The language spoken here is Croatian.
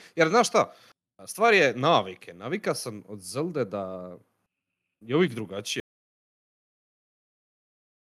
Jer znaš šta, stvar je navike. Navika sam od zelda da je uvijek drugačije,